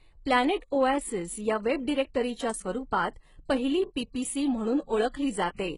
Planet Oasis web वेब डिरेक्टरीच्या स्वरूपात पहिली पीपीसी म्हणून ओळखली जाते.